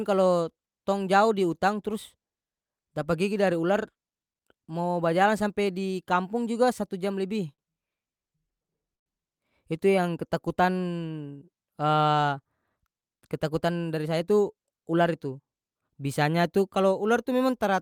kalo tong jaoh di utang trus dapa gigi dari ular mo bajalan sampe di kampung juga satu jam lebih itu yang ketakutan ketakutan dari saya tu ular itu bisanya tu kalo ular tu memang tara-